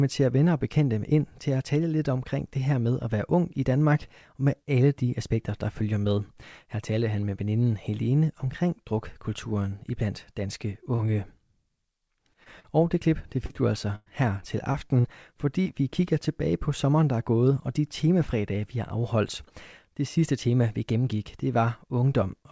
inviterer venner og bekendte ind til at tale lidt omkring det her med at være ung i Danmark, og med alle de aspekter, der følger med. Her talte han med veninden Helene omkring drukkulturen iblandt danske unge. Og det klip, det fik du altså her til aften, fordi vi kigger tilbage på sommeren, der er gået, og de temafredage, vi har afholdt. Det sidste tema, vi gennemgik, det var ungdom,